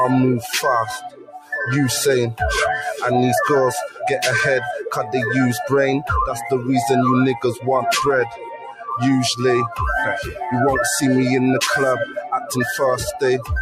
move fast. You saying, and these girls get ahead, cause they use brain. That's the reason you niggas want bread. Usually, you won't see me in the club acting thirsty.